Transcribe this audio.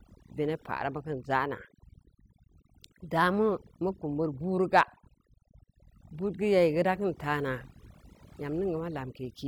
veneb pa’ra ba kin za’na, da mu, mu kum weureu buureu ga bad geu yaai geu da kin teana, nyam ning ma lamke